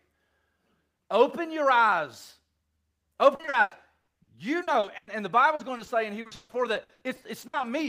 open your eyes. Open your eyes. You know, and, and the Bible's going to say in Hebrews chapter 4 that it's, it's not me,